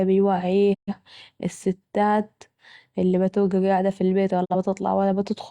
وواعيه ، الستات الي بتبقي قاعه في البيوت ولا بتطلع ولا بتدخلولا